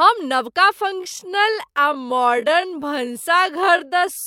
हम नबका फंक्शनल आ मॉडर्न भनसाघर दऽ